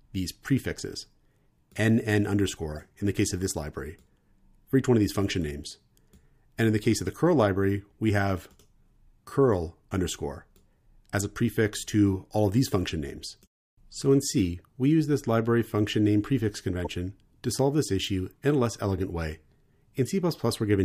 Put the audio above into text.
these prefixes nn underscore in the case of this library for each one of these function names. And in the case of the curl library, we have curl underscore as a prefix to all of these function names. So in C, we use this library function name prefix convention to solve this issue in a less elegant way. In C++, we're given